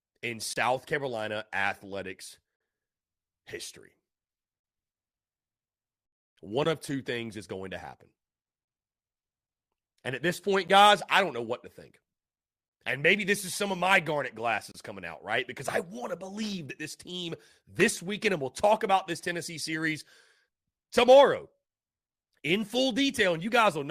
in South Carolina athletics history. One of two things is going to happen. And at this point, guys, I don't know what to think. And maybe this is some of my garnet glasses coming out, right? Because I want to believe that this team this weekend, and we'll talk about this Tennessee series tomorrow in full detail. And you guys will